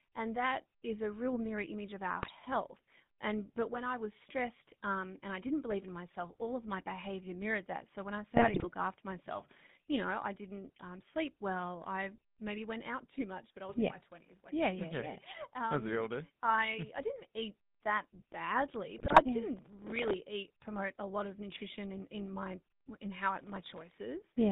And that is a real mirror image of our health. And but when I was stressed um, and I didn't believe in myself, all of my behavior mirrored that. So when I say I didn't look after myself, you know, I didn't um, sleep well. I maybe went out too much, but I was yeah. in my twenties. Like, yeah, yeah, yeah. yeah. Um, As we all do. I I didn't eat that badly, but I yeah. didn't really eat promote a lot of nutrition in, in my in how it, my choices.